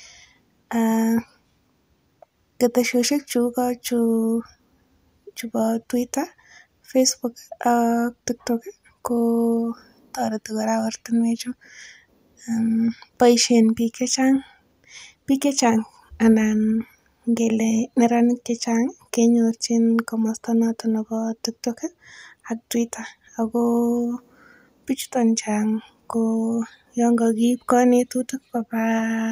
aaah keteshoshek chu igo chuu chubo twitter, facebook ak tiktok iih kotoreti koraa ortinweek chu, boishen biik chechang, biik chechang anan ngele neranik chechang kenyorchin komosto noton nebo tiktok iih ak Twitter, agoo bichuton chang koo yoon kogiib konetutik kobwaa